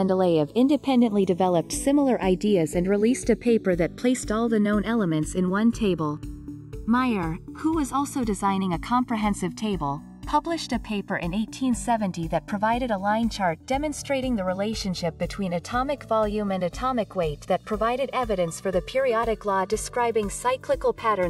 Mendeleev independently developed similar ideas and released a paper that placed all the known elements in one table. Meyer, who was also designing a comprehensive table, published a paper in 1870 that provided a line chart demonstrating the relationship between atomic volume and atomic weight that provided evidence for the periodic law describing cyclical patterns